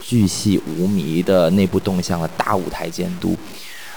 巨细无迷的内部动向的大舞台监督。